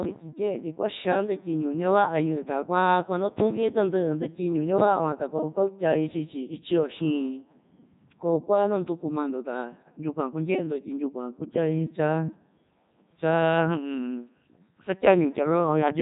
ityi tye'en tyi kua'a xan ndatyiñu ña va'a yɨ'ɨ ta kua kuanutu'in tɨndɨ'ɨ ndɨtyiñu ña va'a van ta ku kuakutyai chii‑chi iin chiyo xiin koo ku'a nanduku maa‑ndo ta yukuan kundye'e‑ndo tyi yukuan kutyai cha cha satyañu tya lo'o katyio.